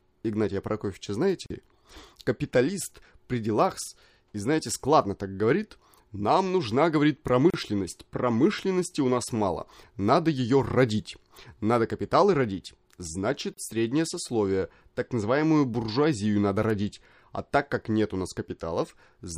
Игнатия Прокофьевича знаете, капиталист при делах с, и знаете, складно так говорит, нам нужна, говорит, промышленность, промышленности у нас мало, надо ее родить, надо капиталы родить, значит среднее сословие, так называемую буржуазию надо родить, а так как нет у нас капиталов,